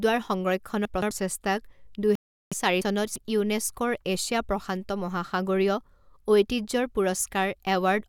সংৰক্ষণৰ প্ৰচেষ্টাক চাৰি চনত ইউনেস্কৰ এছিয়া প্ৰশান্ত মহাসাগৰীয় ঐতিহ্যৰ পুৰস্কাৰ এৱাৰ্ড